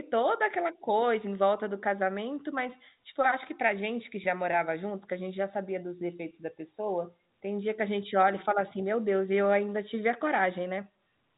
toda aquela coisa em volta do casamento, mas, tipo, eu acho que pra gente que já morava junto, que a gente já sabia dos defeitos da pessoa, tem dia que a gente olha e fala assim: Meu Deus, eu ainda tive a coragem, né?